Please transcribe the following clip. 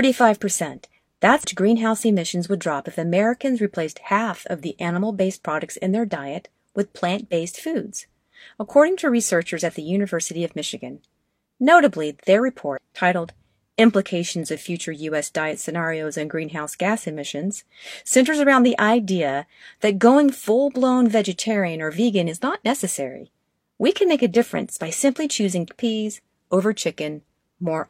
35%. That's much greenhouse emissions would drop if Americans replaced half of the animal based products in their diet with plant based foods, according to researchers at the University of Michigan. Notably, their report, titled Implications of Future U.S. Diet Scenarios and Greenhouse Gas Emissions, centers around the idea that going full blown vegetarian or vegan is not necessary. We can make a difference by simply choosing chickpeas over chicken more